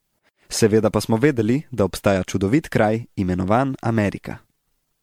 Seveda pa smo vedeli, da obstaja čudovit kraj, imenovan Amerika.